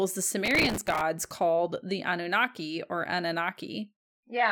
the Sumerians' gods called the Anunnaki or Anunnaki. Yeah.